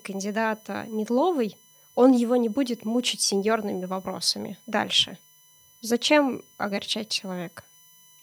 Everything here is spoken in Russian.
кандидата медловый, он его не будет мучить сеньорными вопросами дальше. Зачем огорчать человека?